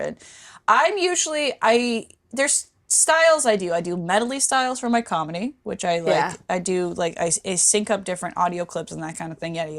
I'm usually I there's styles I do. I do medley styles for my comedy, which I like. Yeah. I do like I, I, sync up different audio clips and that kind of thing. Yada